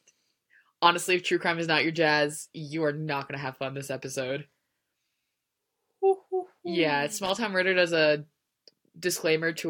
honestly, if true crime is not your jazz, you are not gonna have fun this episode. yeah, Small Town Murder does a disclaimer to